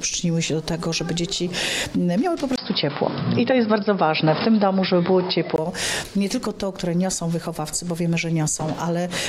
przyczyniły się do tego, żeby dzieci miały po prostu ciepło. I to jest bardzo ważne w tym domu, żeby było ciepło. Nie tylko to, które niosą wychowawcy, bo wiemy, że niosą, ale